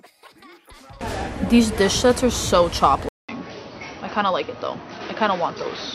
These dish sets are so chop looking. I kind of like it though. I kind of want those.